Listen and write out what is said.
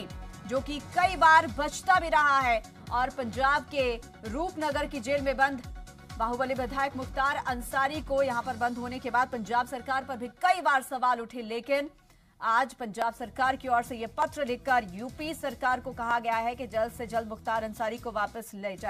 जो कि कई बार बचता भी रहा है और पंजाब के रूपनगर की जेल में बंद बाहुबली विधायक मुख्तार अंसारी को यहां पर बंद होने के बाद पंजाब सरकार पर भी कई बार सवाल उठे लेकिन आज पंजाब सरकार की ओर से यह पत्र लिखकर यूपी सरकार को कहा गया है कि जल्द से जल्द मुख्तार अंसारी को वापस ले